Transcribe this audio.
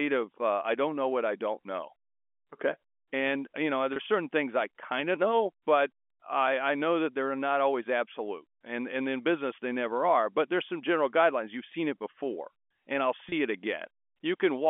of uh, I don't know what I don't know. Okay. And you know, there's certain things I kind of know, but I I know that they're not always absolute and and in business they never are but there's some general guidelines you've seen it before and i'll see it again you can